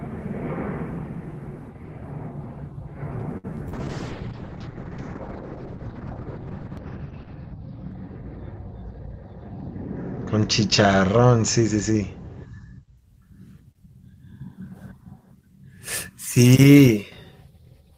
Con chicharrón, sí, sí, sí. Sí.